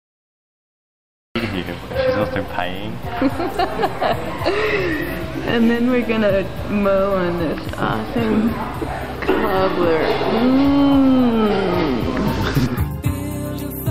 eat here, but she's also paying. and then we're gonna mow on this awesome cobbler. Mmm.